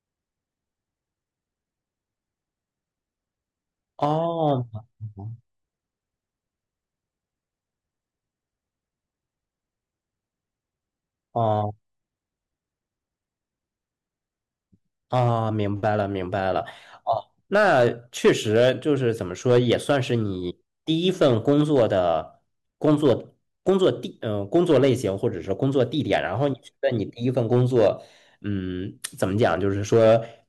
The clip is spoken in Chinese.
哦哦。啊，明白了，明白了。哦，那确实就是怎么说，也算是你第一份工作的工作工作地，嗯、工作类型或者是工作地点。然后你觉得你第一份工作，嗯，怎么讲？就是说